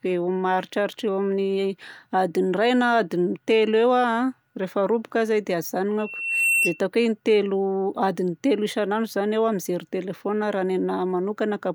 Dia maharitraritra eo amin'ny adiny iray na adiny telo eo aho rehefa roboka aho zay dia ajanonako. Dia ataoko hoe intelo, adiny telo isanandro zany aho mijery telefônina raha ny anahy manokagna